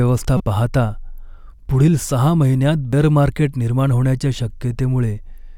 अर्थव्यवस्था पाहता पुढील सहा महिन्यांत बेअर मार्केट निर्माण होण्याच्या शक्यतेमुळे